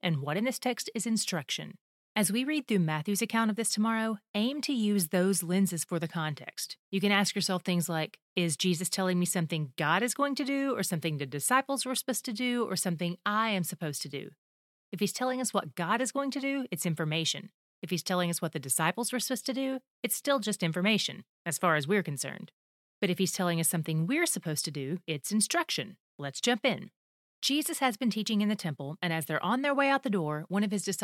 and what in this text is instruction. As we read through Matthew's account of this tomorrow, aim to use those lenses for the context. You can ask yourself things like Is Jesus telling me something God is going to do, or something the disciples were supposed to do, or something I am supposed to do? If he's telling us what God is going to do, it's information. If he's telling us what the disciples were supposed to do, it's still just information, as far as we're concerned. But if he's telling us something we're supposed to do, it's instruction. Let's jump in. Jesus has been teaching in the temple, and as they're on their way out the door, one of his